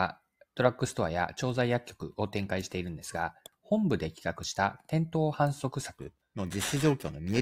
はドラッグストアや調剤薬局を展開しているんですが、本部で企画した店頭反則策の実施状況の見え